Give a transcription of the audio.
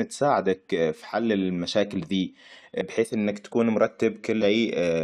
تساعدك في حل المشاكل ذي. بحيث انك تكون مرتب كل شيء